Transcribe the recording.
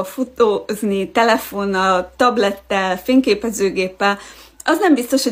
futózni, telefonnal, tablettel, fényképezőgéppel, az nem biztos, hogy